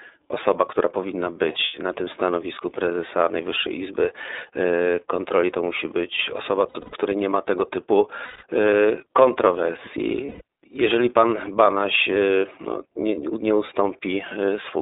osoba, która powinna być na tym stanowisku prezesa Najwyższej Izby Kontroli, to musi być osoba, co do której nie ma tego typu kontrowersji jeżeli pan Banaś y, no, nie, nie ustąpi y, z